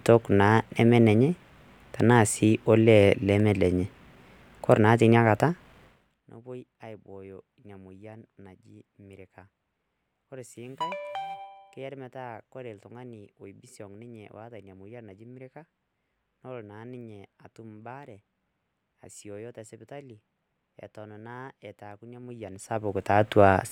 naa neme enenye tenaa sii olee leme olenye kore naa tinia kata nepoi aibooyo inia moyian naji mirika ore sii nkae keare metaa ore ltung'ani oibisiong ninye oota inia moyian naji mirika nolo naa ninye atum mbaare asioyo tesipitali eton naa etaku inia moyian sapuk taatua